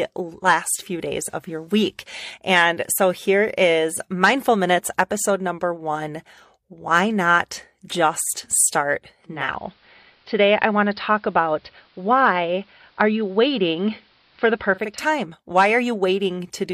last few days of your week. And so here is Mindful Minutes, episode number one. Why not just start now. Today I want to talk about why are you waiting for the perfect time? Why are you waiting to do